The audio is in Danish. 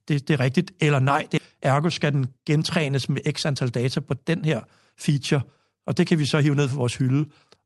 Det, det er rigtigt, eller nej, det Ergo skal den gentrænes med x antal data på den her feature, og det kan vi så hive ned for vores hylde